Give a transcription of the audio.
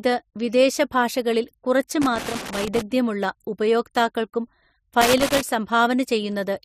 ഇത് വിദേശ ഭാഷകളിൽ കുറച്ച് മാത്രം വൈദഗ്ധ്യമുള്ള ഉപയോക്താക്കൾക്കും ഫയലുകൾ സംഭാവന ചെയ്യുന്നത്